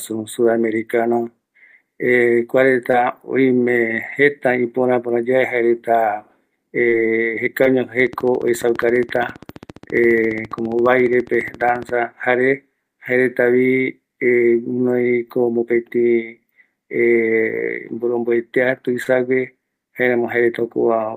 reta jaeko jeko jaereta ballenato jaereta oyerovia ivaire reta ballenato, kumbia iyarete retano jukurai jaereta jare jaereta omboete kandavare areteno barrankillape jae ma jaereta